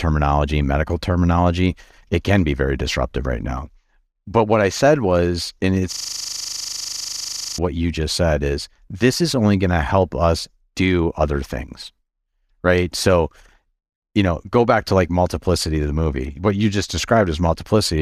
terminology, medical terminology, it can be very disruptive right now. But what I said was, and it's what you just said is this is only going to help us do other things, right? So you know, go back to like multiplicity of the movie. What you just described as multiplicity,